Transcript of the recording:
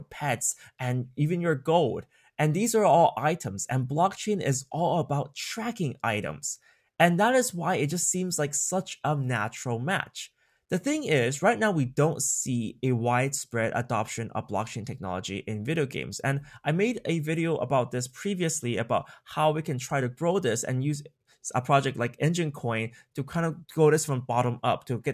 pets, and even your gold. And these are all items and blockchain is all about tracking items. And that is why it just seems like such a natural match. The thing is, right now we don't see a widespread adoption of blockchain technology in video games. And I made a video about this previously about how we can try to grow this and use a project like Enjin Coin to kind of go this from bottom up to get